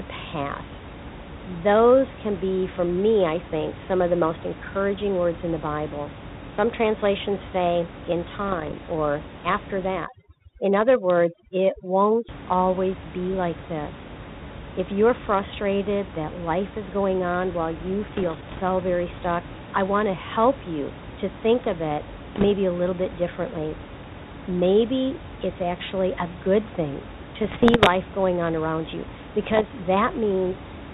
pass. Those can be, for me, I think, some of the most encouraging words in the Bible. Some translations say in time or after that. In other words, it won't always be like this. If you're frustrated that life is going on while you feel so very stuck, I want to help you to think of it maybe a little bit differently. Maybe it's actually a good thing to see life going on around you because that means